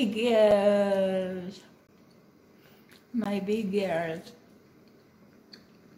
Ears. My Big Ears.